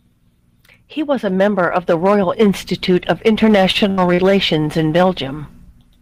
He was a member of the Royal Institute of International Relations in Belgium.